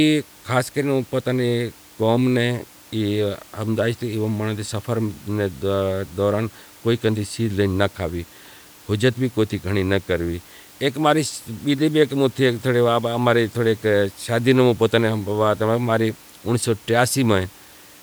زائیں، ایئے سفر دوران کوئی سیز لئی ناں کھائو، ماں نی شادی نی پوتانی وات ہنبھرانڑاں اونڑیہہ سو